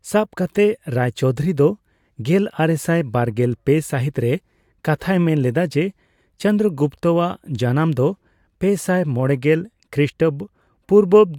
ᱥᱟᱯ ᱠᱟᱛᱮ ᱨᱟᱤᱪᱳᱣᱫᱷᱩᱨᱤ ᱫᱚ ᱜᱮᱞᱟᱨᱮᱥᱟᱭ ᱵᱟᱨᱜᱮᱞ ᱯᱮ ᱥᱟᱦᱤᱛ ᱨᱮ ᱠᱟᱛᱷᱟᱭ ᱢᱮᱱᱞᱮᱫᱟ ᱡᱮ, ᱪᱚᱱᱫᱨᱚᱜᱩᱯᱛᱚᱣᱟᱜ ᱡᱟᱱᱟᱢ ᱫᱚ ᱯᱮᱥᱟᱭ ᱢᱚᱲᱮᱜᱮᱞ ᱠᱷᱨᱤᱥᱴᱚᱯᱩᱨᱵᱟᱵᱫᱚ